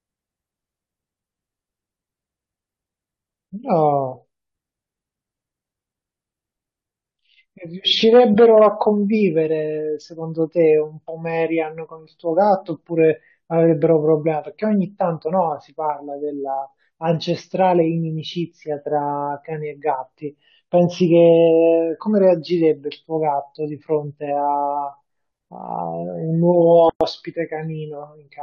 no, riuscirebbero a convivere secondo te un po' Marian con il tuo gatto oppure avrebbero problemi? Perché ogni tanto no, si parla della ancestrale inimicizia tra cani e gatti. Pensi che come reagirebbe il tuo gatto di fronte a, a un nuovo ospite canino in